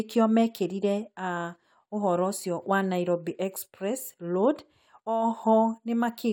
nĩkĩo mekĩrire aah ũhoro ũcio wa Nairobi Express road. Oho